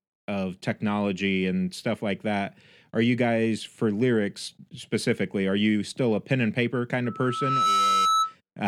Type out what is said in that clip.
of technology and stuff like that are you guys for lyrics specifically are you still a pen and paper kind of person or